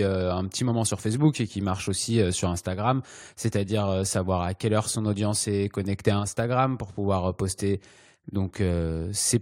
euh, un petit moment sur Facebook et qui marche aussi euh, sur Instagram, c'est-à-dire euh, savoir à quelle heure son audience est connectée à Instagram pour pouvoir poster donc, ses